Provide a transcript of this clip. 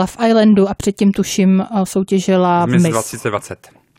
Love Islandu a předtím tuším eh, soutěžila v Miss. 2020.